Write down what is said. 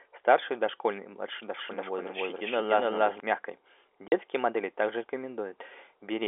старший дошкольный и младший дошкольный возраст щетина должна быть мягкой. Детские модели также рекомендуют